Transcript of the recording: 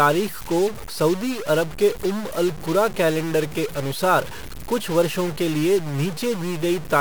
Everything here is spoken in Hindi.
तारीख को सऊदी अरब के उम्म अल कुरा कैलेंडर के अनुसार कुछ वर्षों के लिए नीचे दी गई